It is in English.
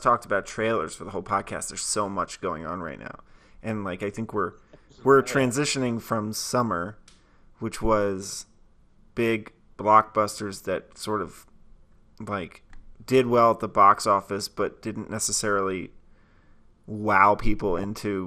talked about trailers for the whole podcast there's so much going on right now and like i think we're we're transitioning from summer which was big blockbusters that sort of like did well at the box office but didn't necessarily wow people into